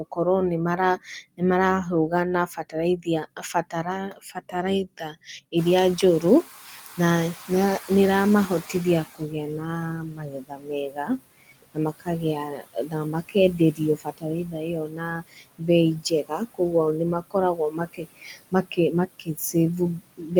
gũkorwo nĩ marehũga na bataraitha iria njũru, na nĩ ĩramahotithia kũgĩa na magetha mega, na makenderio bataraitha ĩyo na mbei njega. Kogwo nĩ makoragwo makĩcĩbu mbeca